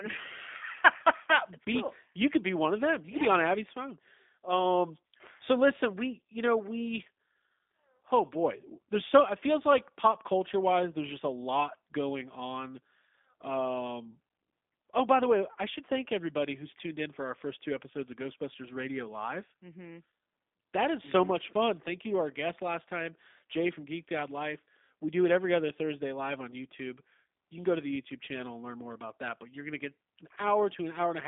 be cool. you could be one of them. You could yeah. be on Abby's phone. Um so listen, we you know, we oh boy. There's so it feels like pop culture wise, there's just a lot going on. Um Oh, by the way, I should thank everybody who's tuned in for our first two episodes of Ghostbusters Radio Live. Mm-hmm. That is so mm-hmm. much fun. Thank you to our guest last time, Jay from Geek Dad Life. We do it every other Thursday live on YouTube. You can go to the YouTube channel and learn more about that, but you're going to get an hour to an hour and a